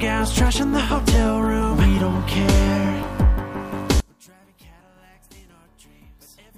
gowns, trash in the hotel room We don't care We're driving Cadillacs in our dreams But